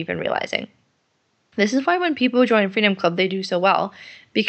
even realizing. This is why when people join Freedom Club, they do so well